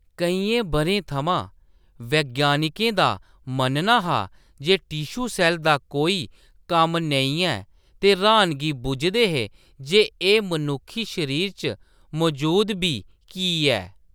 केइयें बʼरें थमां, विज्ञानिकें दा मन्नना ​​​​हा जे टीशू-सैल्ल दा कोई कम्म नेईं ऐ, ते र्‌हानगी बुझदे हे जे एह्‌‌ मनुक्खी शरीरा च मजूद बी कीऽ ऐ।